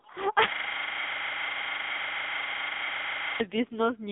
the business